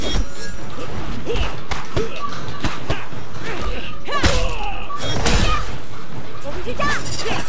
Ugh.